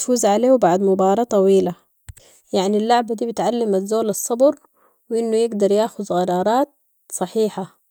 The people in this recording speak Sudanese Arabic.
تفوز عليهو بعد مباراة طويلة، يعني اللعبة دي بتعلم الزول الصبر و انو يقدر ياخذ قرارات صحيحة